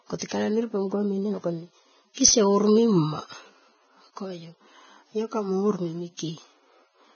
kotik ana nir pe muns komia ma kese hormim ma koyu. Yo kamo hormim ike